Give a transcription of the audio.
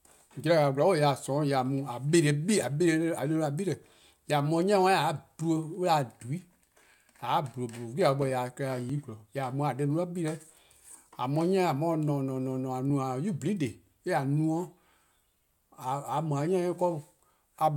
:ne-a, zorn-zean zorn bo :yee' :a :sorn 'weh :a mu :a 'beleh: 'de 'i gle+, :a mu 'de 'ni worn :a dle 'de mor an 'da-dih-a :dhui, :mor :a :dle, dleeee' 'gwie: yluh bo :yee' :a klehkpeh :a yi :gwlor. Jorwor :a mu 'de :a 'de 'i 'ble gle. 'De 'ni worn 'i :dao :a mu 'de ne neeeee :a no